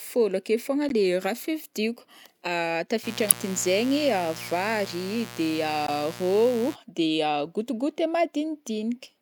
fôlo akeo fogna leh raha fividiko, tafiditra agnatin'izaigny vary, de rô o, de goûte goûté madinidiniky.